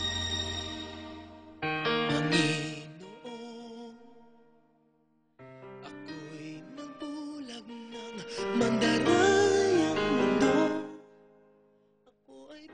Panginoon, ako'y nagbulag ng mandarin. ay